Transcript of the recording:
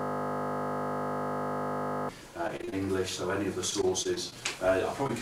uh, in English, so any of the sources, uh, I probably